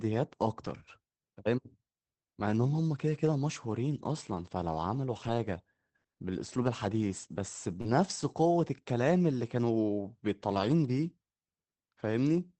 الماديات اكتر فاهم مع انهم هما كده كده مشهورين اصلا فلو عملوا حاجة بالاسلوب الحديث بس بنفس قوة الكلام اللي كانوا بيطلعين بيه فاهمني